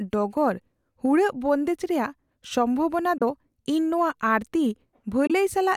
ᱰᱚᱜᱚᱨ ᱦᱩᱲᱟᱹᱜ ᱵᱚᱱᱫᱮᱡ ᱨᱮᱭᱟᱜ ᱥᱚᱢᱵᱷᱚᱵᱚᱱᱟ ᱫᱚ ᱤᱧ ᱱᱚᱶᱟ ᱟᱹᱲᱛᱤ ᱵᱷᱟᱹᱞᱟᱹᱭ ᱥᱟᱞᱟᱜ